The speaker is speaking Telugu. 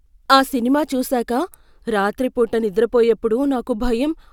ఆ సినిమా చూసాక రాత్రిపూట నిద్రపోయేప్పుడు నాకు భయం,